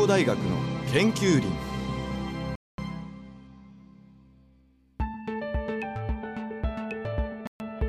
大学の研究林